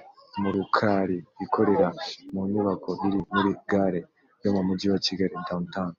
Murukali ikorera mu nyubako iri muri gare yo mu mujyi wa Kigali (Downtown)